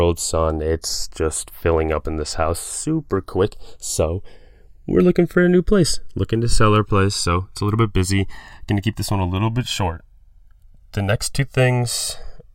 old son, it's just filling up in this house super quick. So, we're looking for a new place, looking to sell our place, so it's a little bit busy. Gonna keep this one a little bit short. The next two things,